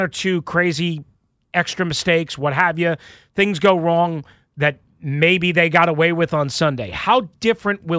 or two crazy extra mistakes, what have you, things go wrong that maybe they got away with on Sunday. How different will